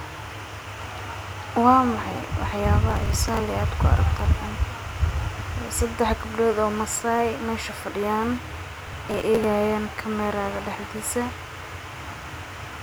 Waa maxay waxyalaha xisaha leh aa mesha ku aragto waxaa waye sexad gabdod oo masai ee egi hayan kamererada